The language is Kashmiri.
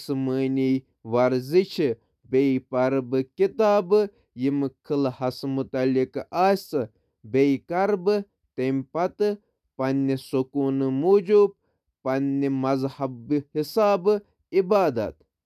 جایہِ مُتعلِق کِتابہٕ پٔرِتھ تہٕ پننہِ مذہبٕ مُطٲبِق کَرٕ عبادت۔